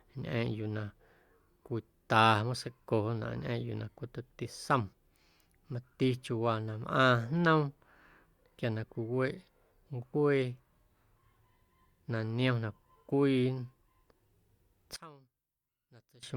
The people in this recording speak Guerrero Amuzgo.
ñꞌeeⁿ yuu na cwita museicoonaꞌ ñꞌeeⁿꞌ yuu na cweꞌ tomti som mati chiuuwaa na mꞌaaⁿ jnoom quia na cwiweeꞌ ncuee na niom na cwii tsjoom na tseixmaⁿ